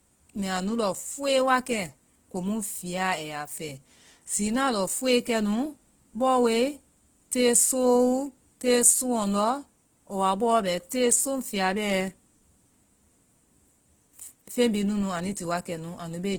a nu lɔ fuue wakɛ komu fia ya fɛ. Zii na lɔfuue kɛ nu, bɔwe, soolu, te sooŋlɔŋdɔ. Ɔ a bɔ bɛ te sooŋfɛa bɛ. Feŋ bi nunnu anui to wakɛ nu. Anu be